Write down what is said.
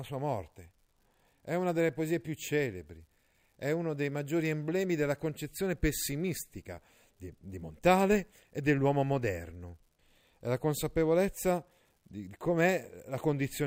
sua morte. È una delle poesie più celebri, è uno dei maggiori emblemi della concezione pessimistica di, di Montale e dell'uomo moderno. È la consapevolezza di com'è la condizione